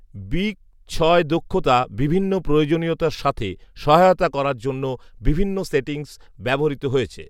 big ছয় দক্ষতা বিভিন্ন প্রয়োজনীয়তার সাথে সহায়তা করার জন্য বিভিন্ন সেটিংসে ব্যবহৃত হয়েছে